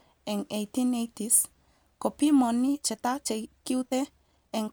eng 1880s,kopimani chetaa chekiutee eng